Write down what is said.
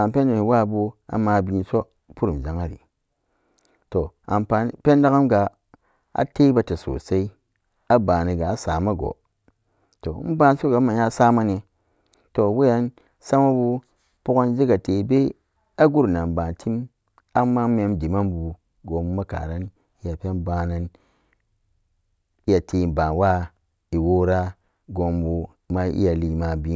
penden wabo amaben so purum zan nyari to amfani peleban ga libe teso sai abaniga asamago to nmban so mma nya samanne towe yan samabu pukgan suban tebe ana bantim amman deman bu avatem baran kuma imalige